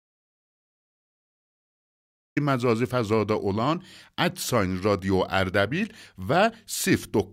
məcazi fəzada olan @radio Radio Ərdəbil və 0910